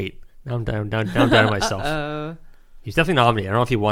Wait, now I'm down, down, down, down myself. oh He's definitely nominated. I don't know if he won it